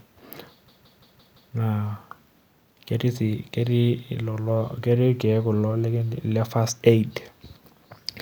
naa ketii lelo, ketii ilkeek kulo le first aid